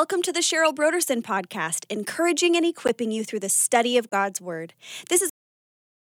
Welcome to the Cheryl Brodersen podcast, encouraging and equipping you through the study of God's Word. This is